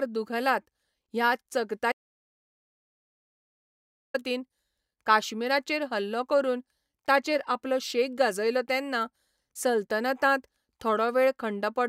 दुघलात ह्या चगताई सेनापतीन काश्मीराचेर हल्लो करून ताचेर आपलो शेक गाजयलो तेन्ना सल्तनतांत थोडो वेळ खंड